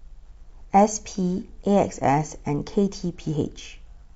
S P A X S and K T P H